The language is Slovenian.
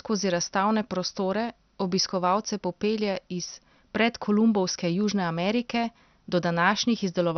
skozi razstavne prostore obiskovalce popelje iz predkolumbovske Južne Amerike do današnjih